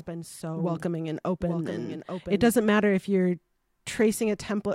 been so welcoming and open. And it doesn't matter if you're tracing a template